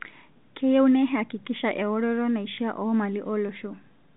Keyieu neihakikisha eworoto neishiaa oo mali o losho